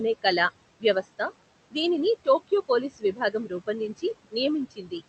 కళ, వ్యవస్థ, దీనిని టోక్యో పోలీసు విభాగం రూపొందించి, నియమించింది.